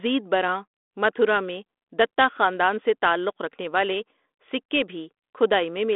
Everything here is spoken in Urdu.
مزید برآں، متھرا میں دتا خاندان سے تعلق رکھنے والے سکے بھی کھدائی میں